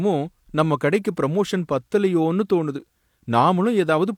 நம்ம கடைக்கு ப்ரமோஷன் பத்தலயோன்னு தோணுது, நாமளும் ஏதாவது